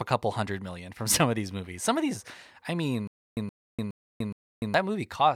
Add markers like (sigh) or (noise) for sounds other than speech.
a couple hundred million from (laughs) some of these movies. Some of these, I mean, That movie cost